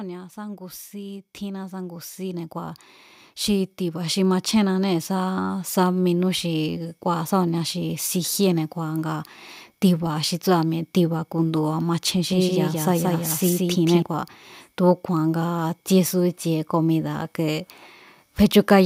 ku̱nia sa ngu sí tjínná sá ngi síne̱ kua̱ xi ti̱ba̱ xi machjénnanée̱ sá sáminú xi kua̱ sá ku̱ni xi si jíéne̱ kua̱ ngaa̱ ti̱ba̱ xi tsúa̱ mi̱e̱ ti̱ba̱ ku̱ndu̱ba̱ machjen xí ya̱a sá ya̱a sí tjinnée̱ kua̱ tu̱úku̱a̱n nga tsiesu ítsie komida̱